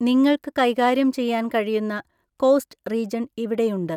നിങ്ങൾക്ക് കൈകാര്യം ചെയ്യാൻ കഴിയുന്ന കോസ്റ്റ് റീജൺ ഇവിടെയുണ്ട്.